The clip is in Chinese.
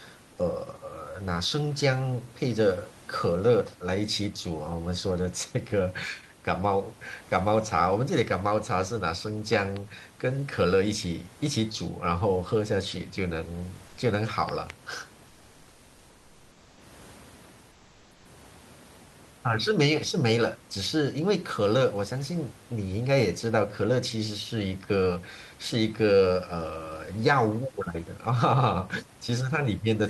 呃拿生姜配着可乐来一起煮啊。我们说的这个 感冒感冒茶，我们这里感冒茶是拿生姜跟可乐一起一起煮，然后喝下去就能就能好了。啊，是没有，是没了，只是因为可乐，我相信你应该也知道，可乐其实是一个是一个呃药物来的啊，其实它里面的